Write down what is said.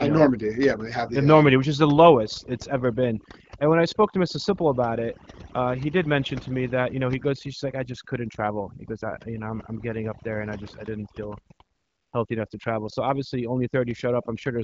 At know, Normandy, yeah, when they have the in uh, Normandy, which is the lowest it's ever been. And when I spoke to Mr. Sipple about it, uh, he did mention to me that you know he goes, he's like, I just couldn't travel. He goes, I you know I'm, I'm getting up there, and I just I didn't feel healthy enough to travel. So obviously, only 30 showed up. I'm sure there's